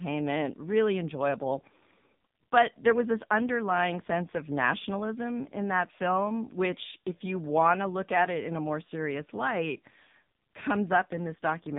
entertainment, really enjoyable. But there was this underlying sense of nationalism in that film, which, if you want to look at it in a more serious light, comes up in this documentary